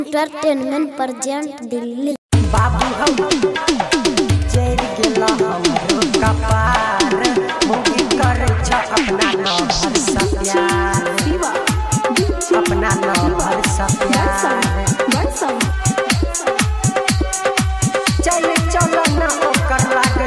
entertainment present Delhi बाबू हम चैर के लहम कपार मुगी कर छ अपना सत्या शिवा अपना नौभर सत्या